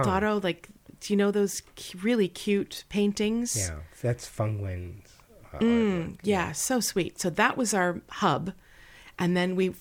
Momotaro, fun. like do you know those really cute paintings? Yeah, that's Feng Wen's. Uh, mm, yeah, yeah, so sweet. So that was our hub, and then we